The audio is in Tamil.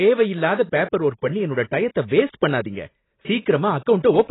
தேவையில்லாத பேப்பர் ஒர்க் பண்ணி என்னோட டயத்த வேஸ்ட் பண்ணாதீங்க. சீக்கிரமா அக்கவுண்ட்ட